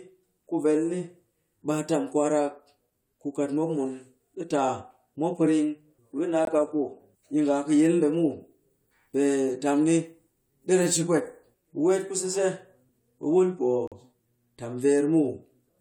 ku vel ni, ɓe a tam kwaarak. Ku kat mop mun ɗi taa, mop piring, ɓe ka ka naa kaaku yi nga a kɨ yil nde muw. Pee tam ni, ɗi ret shi pwet. Weet ku sise, ɓe wul poo tam veer muw.